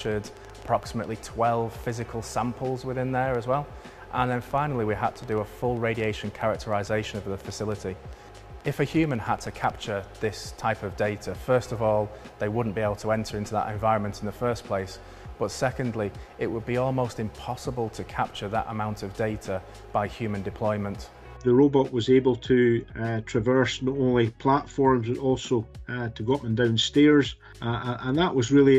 approximately 12 physical samples within there as well. And then finally, we had to do a full radiation characterization of the facility. If a human had to capture this type of data, first of all, they wouldn't be able to enter into that environment in the first place, but secondly, it would be almost impossible to capture that amount of data by human deployment the robot was able to uh, traverse not only platforms but also uh, to go up and down stairs, uh, uh and that was really